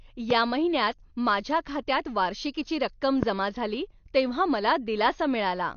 या महिन्यात माझ्या खात्यात वार्षिकीची रक्कम जमा झाली तेव्हा मला दिलासा मिळाला.